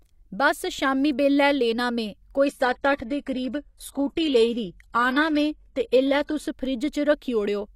बस शामीं बेल्लै लेना में कोई सत्त अट्ठ दे करीब स्कूटी लेई री आना में ते एल्लै तुस फ्रिज च रक्खी ओड़ेओ